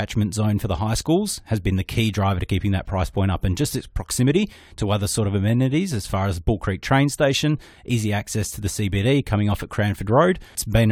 catchment zone for the high schools has been the key driver to keeping that price point up and just its proximity to other sort of amenities as far as Bull Creek train station, easy access to the CBD coming off at Cranford Road. It's been